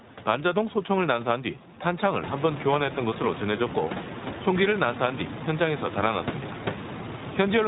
반자동 소총을 난사한 뒤 탄창을 한번 교환했던 것으로 전해졌고 총기를 난사한 뒤 현장에서 달아났습니다. 현지